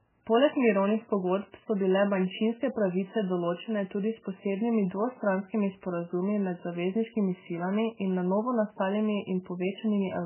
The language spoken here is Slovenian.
Poleg mirovnih pogodb so bile manjšinske pravice določene tudi s posebnimi dvostranskimi sporazumi med zavezniškimi silami in na novo nastalimi in povečanimi